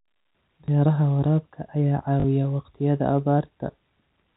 Beeraha waraabka ayaa caawiya waqtiyada abaarta.